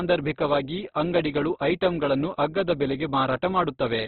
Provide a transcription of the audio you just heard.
ಸಾಂದರ್ಭಿಕವಾಗಿ, ಅಂಗಡಿಗಳು ಐಟಮ್ಗಳನ್ನು ಅಗ್ಗದ ಬೆಲೆಗೆ ಮಾರಾಟ ಮಾಡುತ್ತವೆ.